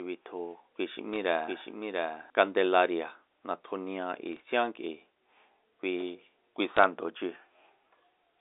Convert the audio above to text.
bitju xi m'íre kandelaria natjunia k'ui sián k'ui kui- kui santochi